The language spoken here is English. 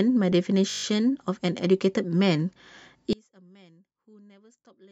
my definition of an educated man is A man who never stops learning